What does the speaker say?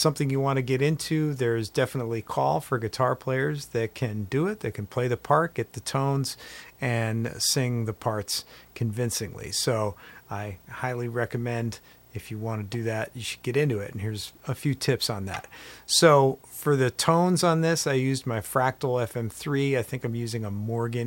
something you want to get into, there is definitely call for guitar players that can do it, that can play the part, get the tones, and sing the parts convincingly. So I highly recommend if you want to do that, you should get into it. And here's a few tips on that. So for the tones on this, I used my Fractal FM3. I think I'm using a Morgan